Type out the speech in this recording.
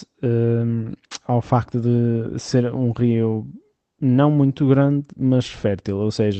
eh, ao facto de ser um rio não muito grande, mas fértil. Ou seja,